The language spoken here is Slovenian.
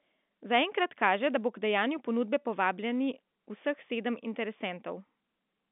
Zaenkrat kaže, da bo k dejanju ponudbe povabljeni vseh sedem interesentov.